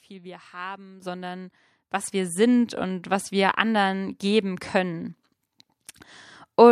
viel wir haben, sondern was wir sind und was wir anderen geben können.